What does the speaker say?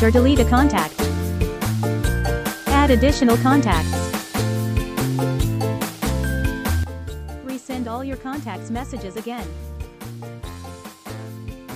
or delete a contact. Add additional contacts. Resend all your contacts messages again.